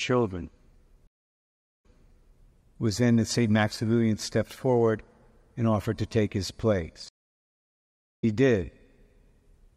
children. It was then that St. Maximilian stepped forward and offered to take his place. he did.